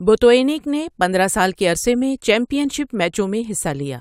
Botvinnik نے پندرہ سال کے عرصے میں چیمپئن شپ میچوں میں حصہ لیا۔